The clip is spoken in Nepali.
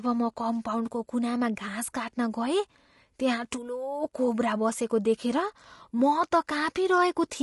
म कम्पाउन्डको कुनामा घाँस काट्न गएँ, त्यहाँ ठुलो कोब्रा बसेको देखेर म त काँपिरहेको